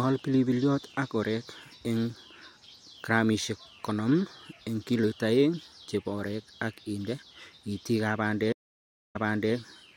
pilipilyot ak orek en 50gm en kilo aeng chebo orek ak inde itikab bandek